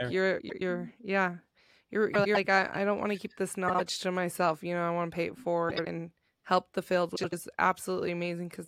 like you're you're mm-hmm. yeah you're you're like i, I don't want to keep this knowledge to myself you know i want to pay it forward and help the field which is absolutely amazing because